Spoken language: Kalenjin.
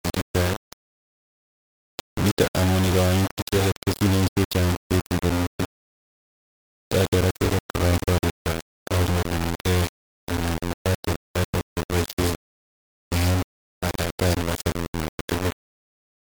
boishonik kwak niton amun ikoi icheket keljinoik chechang cheyechen kot missing cheyoche koraa icheket kobaten korik kwak ak konyorunengee ana mapato choton cheboishen en pandap tai nebo somenywan kotukul.